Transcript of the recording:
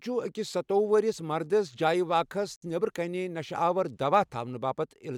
چُھ أکِس ستوۄہُ وٕہرِس مردس جایہِ واقعاہس نیٚبرٕ کنہِ نشہٕ آور دَوا تھاونُہٕ باپت